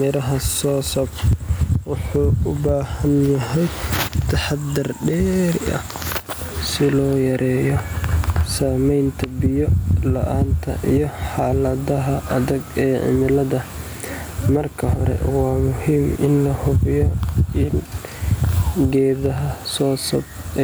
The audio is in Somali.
miraha soursop wuxuu u baahan yahay taxaddar dheeri ah si loo yareeyo saameynta biyo la’aanta iyo xaaladaha adag ee cimilada. Marka hore, waa muhiim in la hubiyo in geedaha soursop